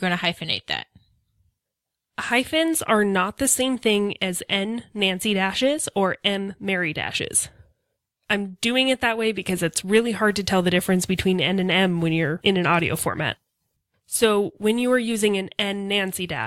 going to hyphenate that. Hyphens are not the same thing as N Nancy dashes or M Mary dashes. I'm doing it that way because it's really hard to tell the difference between N and M when you're in an audio format. So when you are using an N Nancy dash,